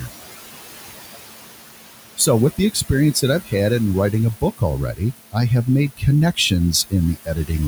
So, with the experience that I've had in writing a book already, I have made connections in the editing